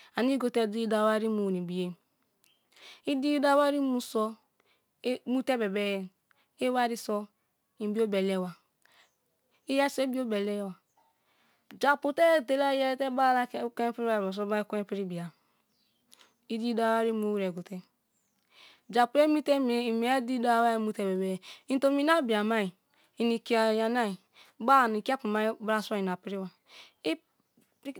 ani gote diri dawa wari mu na ibiye idin dawa wari mu so i mu te bebe i wari so in bio bele ba iyeri so ibiobele ba japu te etela iyeri te bra lai ke ekwei ipri baibo go bar ekwue ipiribia idiri dawa wari mu wite gote japu emi te imie diri dawa wari mute be be in tomi na bia mai inikia yanai ba ani ikiapuma bra gua in piriba